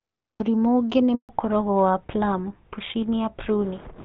Mũrimũ ũngĩ nĩ mũkorogo wa plum (Puccinia pruni)